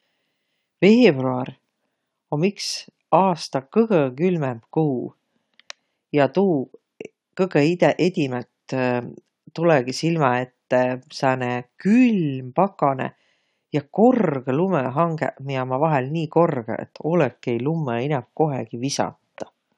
Veebruar om iks aasta kõgõ külmemb kuu. Ja tuu kõgõ ide- edimält tulõgi silmä ette sääne külm pakanõ ja korgõq lumõhangõq, miä ommaq vahel nii korgõq, et olõki-i lummõ inämb kohegi visataq.